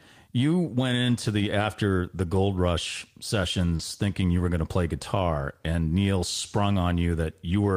you went into the after the gold rush sessions thinking you were going to play guitar and neil sprung on you that you were